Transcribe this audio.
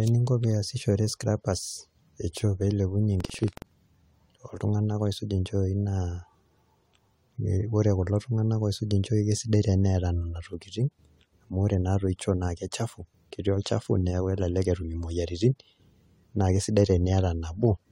eninko pee iasishore scrappers echoo pee ilepunyie enkishui oltung'anak oisuj nchooi naa ore kulo tung'anak oisuj nchooi kesidai teneeta nena tokitin amu ore naatoi choo naa kechafu, ketii olchafu neeku elelek etum imoyiaritin naa kesidai teniata nabo